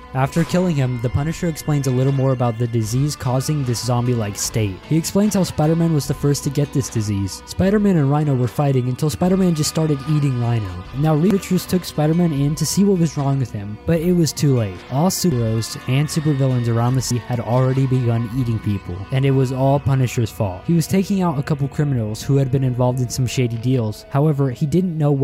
After killing him, the Punisher explains a little more about the disease causing this zombie-like state. He explains how Spider-Man was the first to get this disease. Spider-Man and Rhino were fighting until Spider-Man just started eating Rhino. Now Reed Richards took Spider-Man in to see what was wrong along with him, but it was too late. All superheroes and supervillains around the city had already begun eating people, and it was all Punisher's fault. He was taking out a couple criminals who had been involved in some shady deals, however, he didn't know what